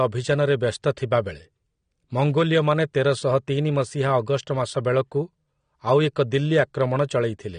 ଅଭିଯାନରେ ବ୍ୟସ୍ତ ଥିବାବେଳେ ମଙ୍ଗୋଲୀୟମାନେ ତେରଶହ ତିନି ମସିହା ଅଗଷ୍ଟ ମାସ ବେଳକୁ ଆଉ ଏକ ଦିଲ୍ଲୀ ଆକ୍ରମଣ ଚଳେଇଥିଲେ